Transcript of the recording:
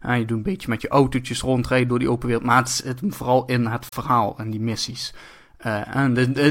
je doet een beetje met je autootjes rondrijden door die open wereld. Maar het zit vooral in het verhaal en die missies. en dit,